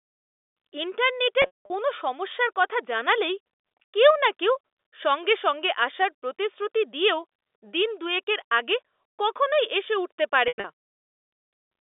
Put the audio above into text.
ইন্টারনেটের কোনও সমস্যার কথা জানালেই কেউ না কেউ সঙ্গে সঙ্গে আসার প্রতিশ্রুতি দিয়েও দিন দুয়েকের আগে কখনোই এসে উঠতে পারে না।